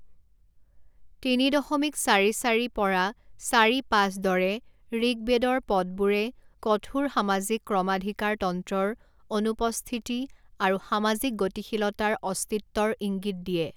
তিনি দশমিক চাৰি চাৰি পৰা চাৰি পাঁচ দৰে ঋকবেদৰ পদবোৰে কঠোৰ সামাজিক ক্ৰমাধিকাৰতন্ত্ৰৰ অনুপস্থিতি আৰু সামাজিক গতিশীলতাৰ অস্তিত্বৰ ইংগিত দিয়ে।